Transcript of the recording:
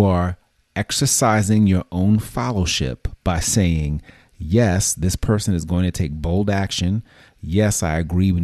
are exercising your own fellowship by saying, yes, this person is going to take bold action. Yes, I agree we